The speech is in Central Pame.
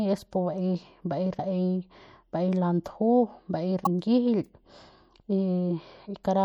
es pu baei baei baei baei landuju baei ringijil y kara